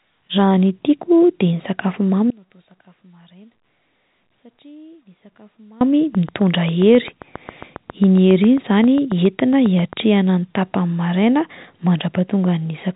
Raha ny tiako de ny sakafo mamy mamy mitondra hery, iny hery iny izany entina hiatrehana ny tapany maraina mandrapahatonga ny